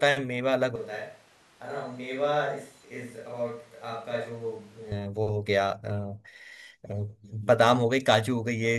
है मेवा अलग होता है है ना मेवा इस इज अबाउट आपका जो अ, वो हो गया अ, अ, बादाम हो गई काजू हो गई ये